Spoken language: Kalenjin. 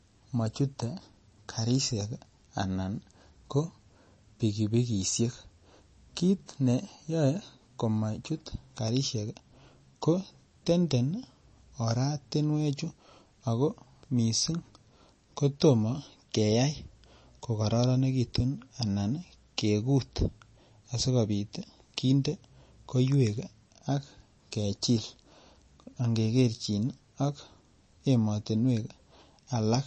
machute karishek anan ko pikipikishek. Kiit ne yae ko machut karishek ko tenden oratunwechutok ako mising' ko toma keyai kokararanekitun anan kekuut asikopit kinde koiwek ak kechil. Angekerchin ak ematunwek alak